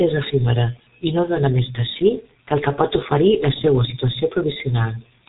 és efímera i no dóna més de si que el que pot oferir la seua situació provisional.